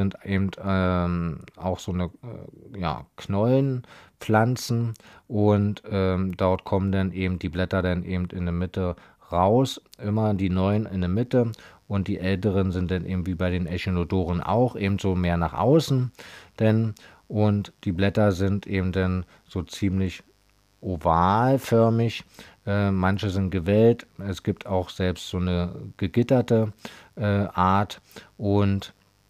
sind eben ähm, auch so eine äh, ja, Knollen pflanzen und ähm, dort kommen dann eben die Blätter dann eben in der Mitte raus, immer die neuen in der Mitte und die älteren sind dann eben wie bei den Echinodoren auch eben so mehr nach außen, denn und die Blätter sind eben dann so ziemlich ovalförmig. Äh, manche sind gewellt. Es gibt auch selbst so eine gegitterte äh, Art und